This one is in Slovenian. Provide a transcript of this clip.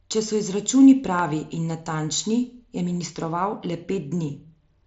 Če so izračuni pravi in natančni, je ministroval le pet dni.